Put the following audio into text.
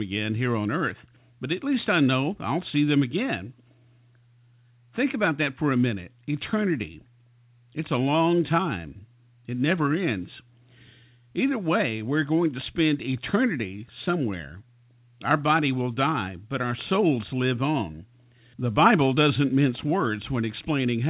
again here on earth. But at least I know I'll see them again. Think about that for a minute. Eternity. It's a long time, it never ends. Either way, we're going to spend eternity somewhere. Our body will die, but our souls live on. The Bible doesn't mince words when explaining